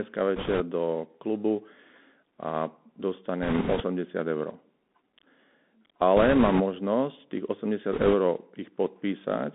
dneska večer do klubu a dostanem 80 eur. Ale mám možnosť tých 80 eur ich podpísať